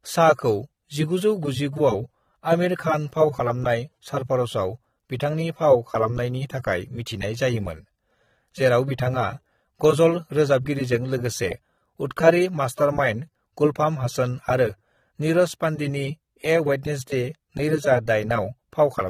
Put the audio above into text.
"शाहखौ 1999 आव आमिर खान फाव खालामनाय सरफरोशआव बिथांनि फाव खालामनायनि थाखाय मिथिनाय जायोंमोन, जेराव बिथाङा गजल रोजाबगिरिजों लागोसे उदखारि मास्टारमाइन्ड गुलफाम हसन आरो नीरज पांडेनि ए वेड्नसडे (2008) आव फाव